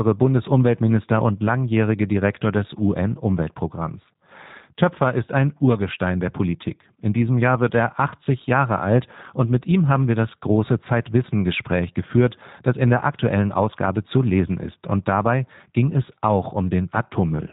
Bundesumweltminister und langjährige Direktor des UN-Umweltprogramms. Töpfer ist ein Urgestein der Politik. In diesem Jahr wird er 80 Jahre alt und mit ihm haben wir das große Zeitwissen-Gespräch geführt, das in der aktuellen Ausgabe zu lesen ist. Und dabei ging es auch um den Atommüll.